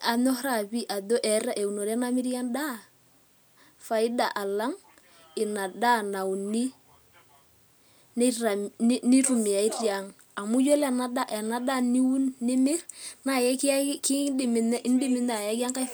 kanyorraa ajo eeta eunore namiri endaa faida alang' ina daa nauni naitumiyai tiang' amu iyiolo ena daa niun nimirr naa kiindim ninye ayaki enkae